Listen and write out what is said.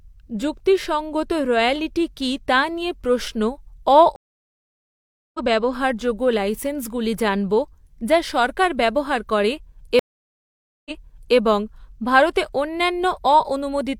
যুক্তিসঙ্গত রয়্যালটি কী তা নিয়ে প্রশ্ন অ ব্যবহারযোগ্য লাইসেন্সগুলি জানব যা সরকার ব্যবহার করে এবং ভারতে অন্যান্য অ অনুমোদিত